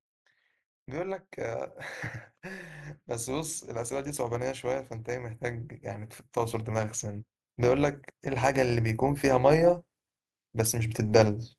بيقول لك آه، بس بص الأسئلة دي صعبانية شوية فأنت إيه محتاج يعني تف- تعصر دماغك سن بيقول لك إيه الحاجة اللي بيكون فيها مية بس مش بتتبل